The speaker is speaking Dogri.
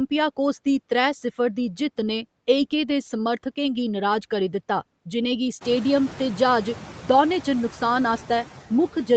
ओलंपियाकोस दी त्रै सिफर दी जित्त ने एईके दे समर्थकें गी नराज करी दित्ता, जि'नेंगी स्टेडियम ते ज्हाज दौनें च नुकसान आस्तै मुक्ख